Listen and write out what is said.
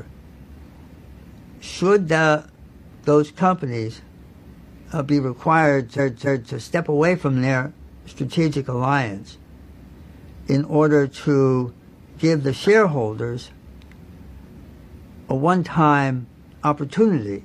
Should the, those companies uh, be required to step away from their strategic alliance in order to give the shareholders a one-time opportunity